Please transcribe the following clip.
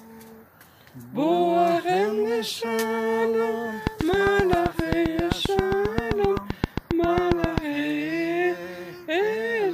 Boarem Malaé